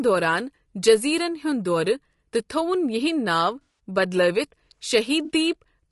دوران جٔزیٖرَن ہُنٛد دورٕ تہٕ تھووُن یِہُنٛد ناو بدلٲوِتھ 'شہید دیپ'